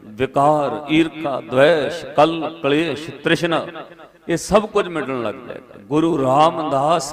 ਵਿਕਾਰ ਈਰਖਾ ਦ્વੈਸ਼ ਕਲ ਕਲੇਸ਼ ਤ੍ਰਿਸ਼ਨਾ ਇਹ ਸਭ ਕੁਝ ਮਿਟਣ ਲੱਗ ਜਾਏਗਾ ਗੁਰੂ ਰਾਮਦਾਸ